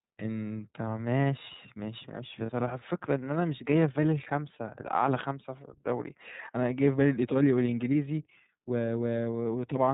انت ماشي ماشي ماشي فيها صلاح الفكرة ان انا مش جاية في بالي الخمسة الاعلى خمسة في الدوري انا جاي في بالي الايطالي والانجليزي و... و... و... وطبعا